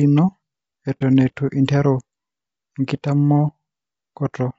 lino eton etu interu enkitamokoto,